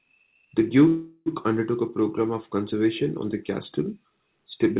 The Duke undertook a programme of conservation on the castle, stabilising